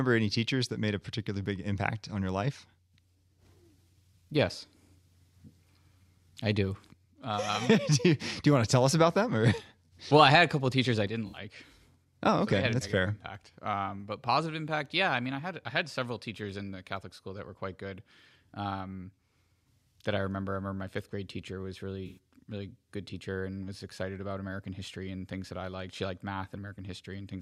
any teachers that made a particularly big impact on your life? Yes. I do. Um, do, you, do, you, want to tell us about them? Or? Well, I had a couple of teachers I didn't like. Oh, okay, so that's fair. Impact, um, but positive impact. Yeah, I mean, I had I had several teachers in the Catholic school that were quite good. Um, that I remember. I remember my fifth grade teacher was really really good teacher and was excited about American history and things that I liked. She liked math and American history and things